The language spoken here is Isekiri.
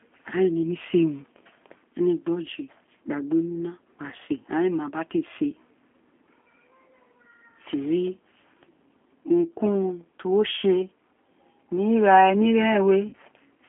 éè ne mí usi ee urun ée he mí gbí oje gba gbe bi una gba si. éè aghan emí a ba ti eê si eê terí urun ku urun tí uwo tsi eê ni ira reren we